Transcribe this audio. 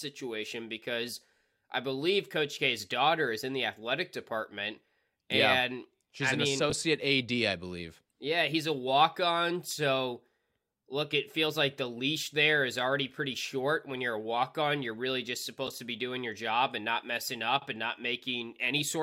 situation because I believe Coach K's daughter is in the athletic department and yeah She's I an mean, associate AD, I believe. Yeah, he's a walk on. So, look, it feels like the leash there is already pretty short. When you're a walk on, you're really just supposed to be doing your job and not messing up and not making any sort